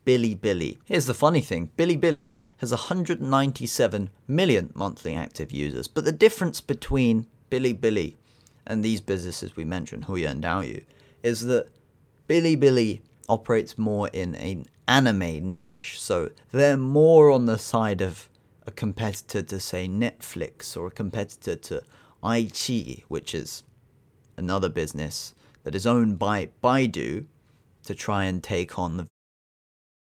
Bilibili. Here's the funny thing Bilibili has 197 million monthly active users, but the difference between Bilibili and these businesses we mentioned, Huya and Douyu, is that Bilibili operates more in an anime niche. So they're more on the side of a competitor to, say, Netflix or a competitor to iQIYI, which is another business that is owned by Baidu to try and take on the video streaming